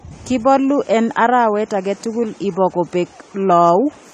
Kibolu en arawet agetugul ibo kobek lou.